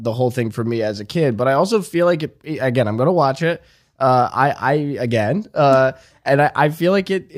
the whole thing for me as a kid, but I also feel like it, again, I'm gonna watch it. Uh, I, I again, uh, and I, I feel like it,